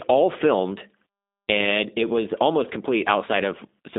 all filmed and it was almost complete outside of some